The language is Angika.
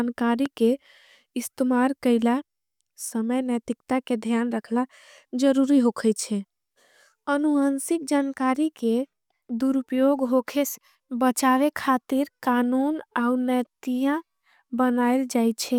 जानकारी के इस्तमार। केला समय नयतिकता के ध्यान रखला जरूरी होगाई छे। अनुवानसिक जानकारी के दूरप्योग होगे बचावे खातेर। कानून आउनयतियां बनायल जाईछे